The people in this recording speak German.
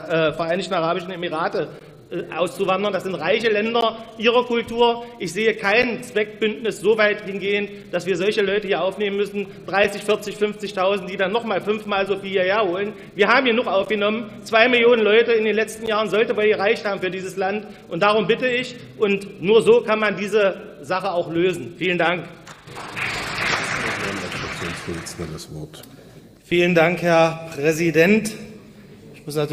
Arabischen Emirate äh, auszuwandern. Das sind reiche Länder ihrer Kultur. Ich sehe kein Zweckbündnis so weit hingehend, dass wir solche Leute hier aufnehmen müssen, 30, 40, 50.000, die dann noch nochmal fünfmal so viel hierher holen. Wir haben hier noch aufgenommen. Zwei Millionen Leute in den letzten Jahren sollte man gereicht haben für dieses Land. Und darum bitte ich. Und nur so kann man diese Sache auch lösen. Vielen Dank. Vielen Dank, Herr Präsident muss